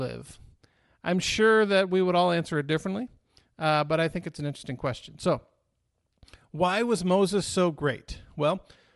live? I'm sure that we would all answer it differently, uh, but I think it's an interesting question. So, why was Moses so great? Well,